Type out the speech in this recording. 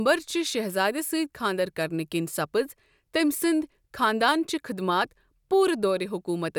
امبر چہِ شہزادِ سۭتۍ خانٛدر کرنہٕ كِنۍ سپز تٔمۍ سٕنٛدۍ خانٛدانچہِ خدمات پورٕ دورِ حُکومتس